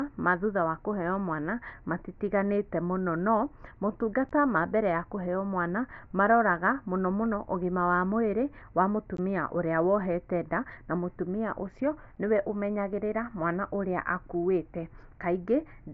ma thutha wa kũheo mwana matitiganĩte mũno no motungata ma mbere ya kũheo mwana maroraga mũno mũno ũgima wa mwĩrĩ wa mũtumia ũrĩa wohete nda na mũtumia ũcio nĩwe ũmenyagĩrĩra mwana ũrĩa akuuĩte. Kaingĩ,